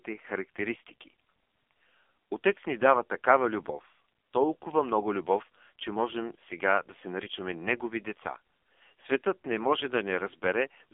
характеристики. Отец ни дава такава любов, толкова много любов, че можем сега да се наричаме Негови деца. Светът не може да не разбере,